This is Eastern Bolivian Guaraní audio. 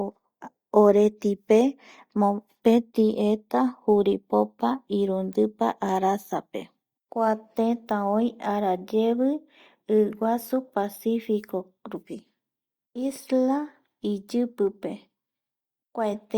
oretipe mopeti eta juripopa irundipa arsape kua teta oi iguasu pasificorupi isla iyipipe kua